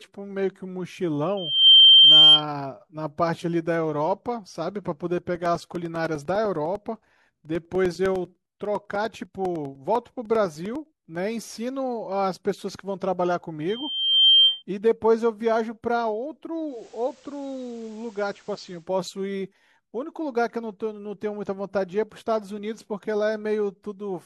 tipo um- meio que um mochilão na, na parte ali da Europa, sabe? Para poder pegar as culinárias da Europa. Depois eu trocar, tipo, volto pro Brasil, né? Ensino as pessoas que vão trabalhar comigo E depois eu viajo para outro outro lugar, tipo assim, eu posso ir. O único lugar que eu não, tô- não tenho muita vontade de ir é para os Estados Unidos, porque lá é meio tudo